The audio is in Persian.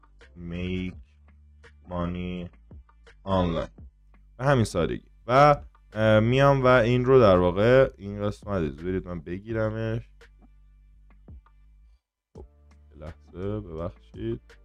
make money online به همین سادگی و میام و این رو در واقع این قسمت برید من بگیرمش خب لحظه ببخشید